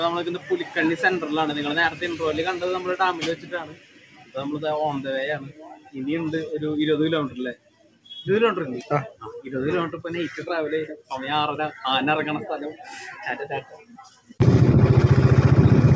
നമ്മൾ പുലിക്കണ്ണി സെന്ററിലാണ് നിങ്ങൾ നേരത്തെ ഇൻട്രോയിൽ കണ്ടത് നമ്മൾ ഡാമിൽ വെച്ചിട്ടാണ് അപ്പൊ നമ്മളിത് ഓൺ ദ വേ ആണ് ഇനിയുണ്ട് ഒരു ഇരുപത് കിലോമീറ്റർ അല്ലേ ഇരുപത് കിലോമീറ്റർ ഉണ്ട് ഇരുപത് കിലോമീറ്റർ ഇപ്പൊ നൈറ്റ് ട്രാവൽ ചെയ്യണം സമയം ആറര ആന ഇറങ്ങണ സ്ഥലം ചാറ്റ ചാറ്റ